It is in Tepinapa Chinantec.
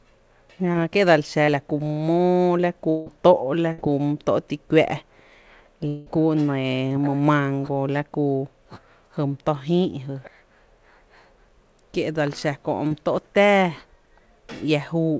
Jää kie’ dsel xa la kú my móó, la kú tó’, la kú my tó’ ti kuⱥ’ kú nɇɇ, mangola kú jy mý tó’ jïï’ jy, kie’ dsel xa Kö’ my tó’ tⱥⱥ, my iá júú,